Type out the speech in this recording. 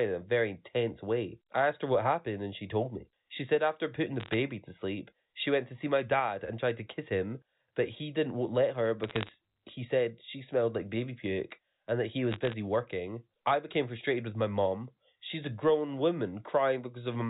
in a very intense way. I asked her what happened and she told me. She said after putting the baby to sleep, she went to see my dad and tried to kiss him, but he didn't let her because he said she smelled like baby puke and that he was busy working. I became frustrated with my mom. She's a grown woman crying because of a